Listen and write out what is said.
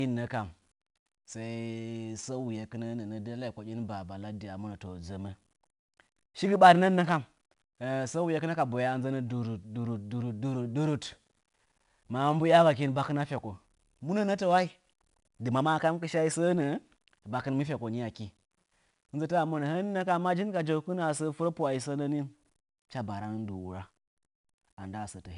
nə kam təə iyagamɨn baba laddə hɨcha bwayan. Shi gɨ barinə nə kam sə wuye kɨna bwaya ɨnzənə durut durut durut. Ma mbuya gakin bakɨna feko, mu nəana tə wayi? Dɨma ma kɨ shai səə nə'ə? Bakɨn mɨ foko nii akii. Hicha monə hɨnnə kam, ma jin ka jeko sənə, asəə furə pwa'i səə nəə nii. Hicha baranəan dɨ wura a ndaa sətəa